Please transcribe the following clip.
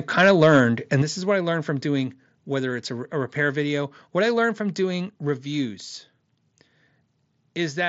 kind of learned, and this is what I learned from doing whether it's a, a repair video. What I learned from doing reviews is